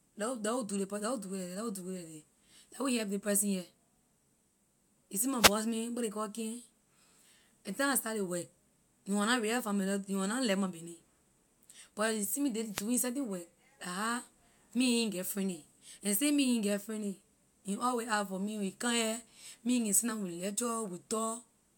leh we leh we leh we do ley per- leh we do it like this leh we do it like this leh we help ley person here you see my boss man where ley call ken ley time I start ley work he was na real familiar he wor na like my business but he see me di- doing certain work la how me and he get friendly and since me and he get friendly he always ask for me when he come here me and he can sit down we lecture we talk